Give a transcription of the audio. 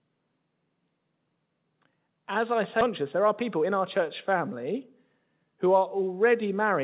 as I say conscious there are people in our church family who are already married